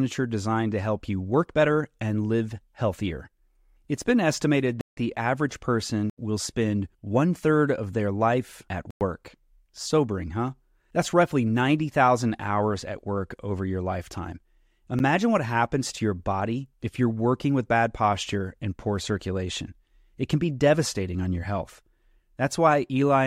furniture designed to help you work better and live healthier it's been estimated the average person will spend one third of their life at work sobering huh that's roughly 90000 hours at work over your lifetime Imagine what happens to your body if you're working with bad posture and poor circulation. It can be devastating on your health. That's why Eli